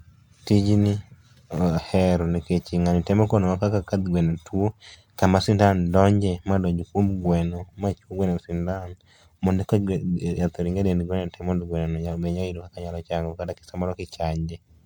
Tijni ahero nikech ng'ani temo konowa kaka gweno tuo kama sindan donje ma donj kuom gweno machuo gweno sindan mondo e ka yath oring e dend gweno te mondo gweno no mi nyalo yudo kaka nyalo chango kata ka samoro kichanje.